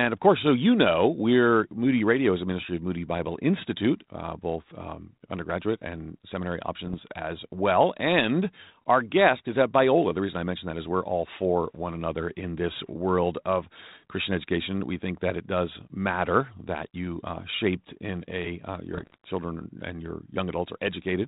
of course, so you know, we're Moody Radio is a ministry of Moody Bible Institute, uh, both um, undergraduate and seminary options as well. And our guest is at Biola. The reason I mention that is we're all for one another in this world of Christian education. We think that it does matter that you uh, shaped in a uh, your children and your young adults are educated